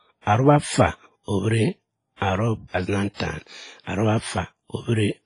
anupa-faa ohuwiri arup arupaze nantan orupa-faa ohuwiri